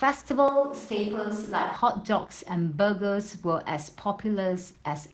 festival staples like hot dogs and burgers were as popular's as